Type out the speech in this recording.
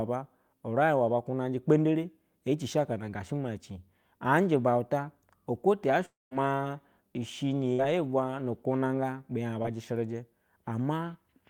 aba. Uraij wa aba kwunagje kpendere. Ce ci shi akana ga shemaa eci aa nje ubauta, okwo te yaa she maa ishe ya yiwa nu-ukwunaga be nya aba jeshɛrɛjɛ ama